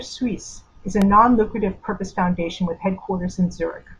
Suisse is a non-lucrative purpose foundation with headquarters in Zurich.